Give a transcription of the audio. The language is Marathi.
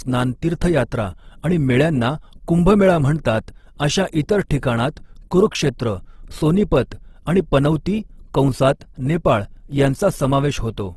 स्नान तीर्थयात्रा आणि मेळ्यांना कुंभमेळा म्हणतात, अशा इतर ठिकाणांत कुरुक्षेत्र, सोनीपत आणि पनौती कंसात नेपाळ यांचा समावेश होतो.